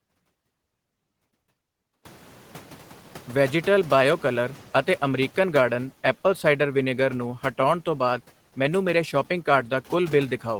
vegetal bio colour ਅਤੇ American garden apple cider vinegar ਨੂੰ ਹਟਾਉਣ ਤੋਂ ਬਾਅਦ ਮੈਨੂੰ ਮੇਰੇ ਸ਼ਾਪਿੰਗ ਕਾਰਟ ਦਾ ਕੁੱਲ ਬਿੱਲ ਦਿਖਾਓI